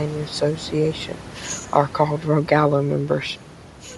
Association, are called "Rogallo" members.